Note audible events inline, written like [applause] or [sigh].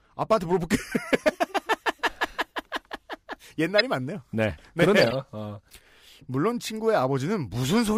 아빠한테 물어볼게. [laughs] 옛날이 맞네요. 네. 네. 그러네요. [laughs] 어. 물론 친구의 아버지는 무슨